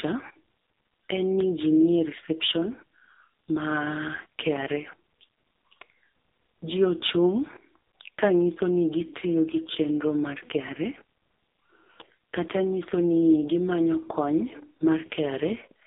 en ni ji ni e reception mar KRA.Ji ochung' ka nyiso ni gitiyo gi chenro mar KRA, kata nyiso ni gimanyo kony mar KRA